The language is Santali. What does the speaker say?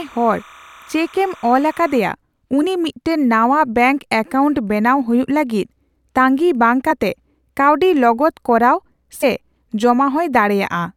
ᱦᱚᱲ ᱪᱮᱠ ᱮᱢ ᱚᱞ ᱟᱠᱟᱫᱮᱭᱟ ᱩᱱᱤ ᱢᱤᱫᱴᱮᱱ ᱱᱟᱣᱟ ᱵᱮᱝᱠ ᱮᱠᱟᱣᱱᱴ ᱵᱮᱱᱟᱣ ᱦᱩᱭᱩᱜ ᱞᱟᱹᱜᱤᱫ ᱛᱟᱺᱜᱤ ᱵᱟᱝ ᱠᱟᱛᱮ ᱠᱟᱹᱣᱰᱤ ᱞᱚᱜᱚᱫᱽ ᱠᱚᱨᱟᱣ ᱥᱮ ᱡᱚᱢᱟ ᱦᱚᱸᱭ ᱫᱟᱲᱮᱭᱟᱜᱼᱟ ᱾